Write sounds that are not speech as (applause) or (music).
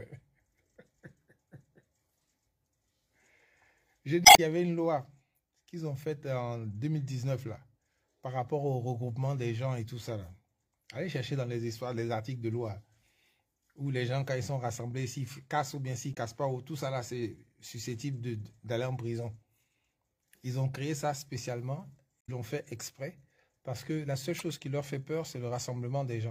(laughs) J'ai dit, y avait une loi qu'ils ont faite en 2019 là par rapport au regroupement des gens et tout ça. Allez chercher dans les histoires, les articles de loi, où les gens, quand ils sont rassemblés, s'ils cassent ou bien s'ils cassent pas, ou tout ça là, c'est susceptible d'aller en prison. Ils ont créé ça spécialement l'ont fait exprès parce que la seule chose qui leur fait peur, c'est le rassemblement des gens,